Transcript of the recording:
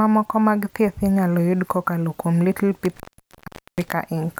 mamoko mag thieth inyalo yud kokalo kuom Little Inc.